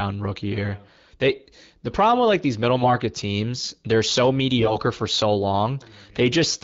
down rookie year. They the problem with like these middle market teams, they're so mediocre for so long. They just